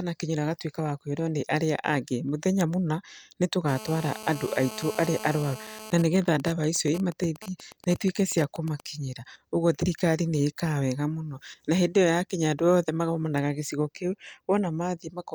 ũtanakinyĩra agatuĩka a kwĩrwo nĩ arĩa angĩ. Mũthenya mũna nĩ tũgatwara andũ aitũ arĩa arwaru. Na nĩgetha ndawa icio imateithie, na ituĩke cia kũmakinyĩra. Ũguo thirikari nĩ ĩkaga wega mũno. Na hĩndĩ ĩyo yakinya andũ othe magomanaga gĩcigo kĩu, wona mathiĩ makona